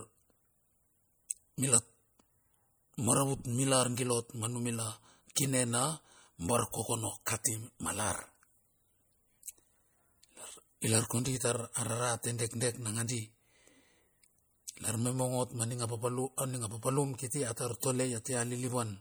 mila maravut mila argil ot ma ma numila kine na bar kokono kati ma lar. I lar, i lar kondi tar a rarate dekdek nagundi, ilar me mong ot ma ning a papalum a ning a papalum kiti a tar tol ai atia lilivan